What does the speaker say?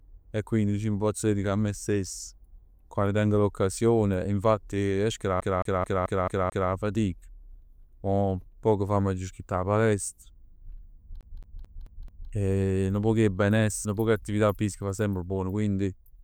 e quindi dicimm m' pozz dedicà a me stess quando tengo l'occasione e infatti quann esco d' 'a fatic, poco fa m'aggio iscritto 'a palestra e nu poc 'e benessere, nu poc 'e attività fisica fa semp buon. Quindi.